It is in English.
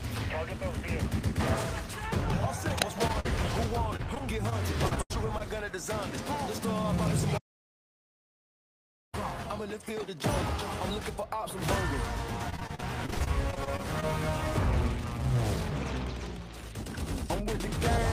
Target those vehicles. All set, what's wanted? Who wanted? the zombie. Let's up on some I'm in the field of jungle. I'm looking for ops, I'm hungry. I'm with the gang